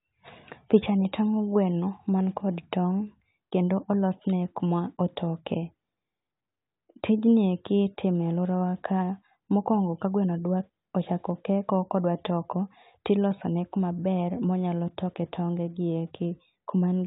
Picha ni tang'o gweno man kod tong', kendo olosne kuma otoke. Tijnie ki itime alworawa ka, mokwongo ka gweno ochako keko kodwa toko, tilosone kumaber monyalo toke tonge gieko. Kuma ngi